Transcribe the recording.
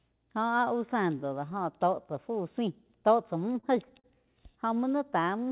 jó áh au santo do jo tó cha fu síh tó tsá múh gaí gó muo ni tá múh